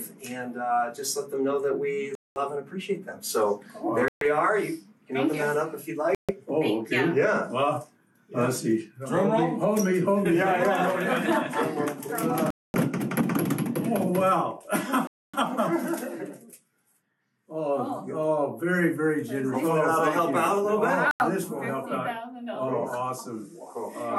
and uh, just let them know that we love and appreciate them. So there you are. You can Thank open you. that up if you'd like. Oh, okay. Yeah. Well, yeah. let's see. Drum roll. hold me, hold me. yeah, yeah. oh, wow. Oh, oh. oh, very, very generous. Oh, That'll thank help you. out a little oh, bit. Oh, Wow, This will help out. Oh, $50,000. awesome. Awesome.